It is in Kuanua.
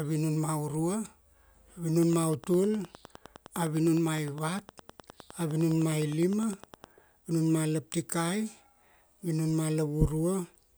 vinuna maurua, vinun mautul, vinun maivat, vinun mailima, vinun ma laptikai, vinun ma lavurua,